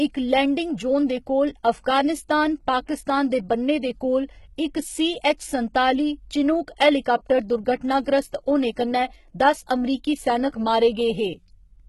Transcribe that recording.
इक landing zone दे कोल अफगानिस्तान पाकिस्तान दे बन्ने दे कोल इक सी.ऐच्च. संताली चिनूक हेलीकाप्टर दुर्घटनाग्रस्त होने कन्नै दस अमरीकी सैनक मारे गे हे।